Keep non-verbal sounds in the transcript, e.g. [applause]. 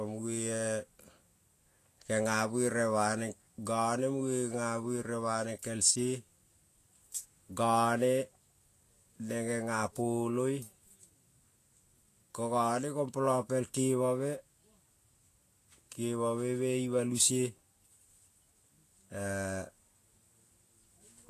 muge [hesitation] genga vereve vaneng gane muge, genga vereve vaneng kel-se, gano neng genga poloi, ko gane gompola kel kevave, kevave ima lu se [hesitation]